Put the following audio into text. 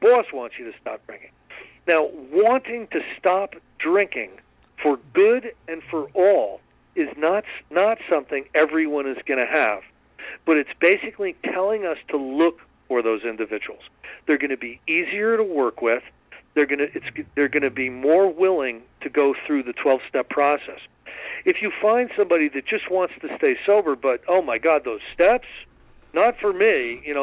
boss wants you to stop drinking. Now, wanting to stop drinking for good and for all is not not something everyone is going to have, but it's basically telling us to look for those individuals. They're going to be easier to work with. They're going to it's they're going to be more willing to go through the 12-step process. If you find somebody that just wants to stay sober but oh my god those steps not for me, you know